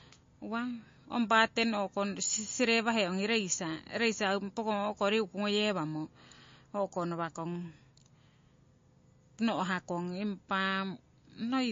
ong baten o'ko sirewahe ongi reisa, reisa ong pokong o'ko riuku ngoyewamo o'konowakong no'hakong. Impa